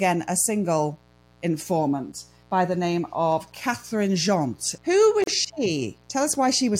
again, a single informant by the name of Catherine Jont. Who was she? Tell us why she was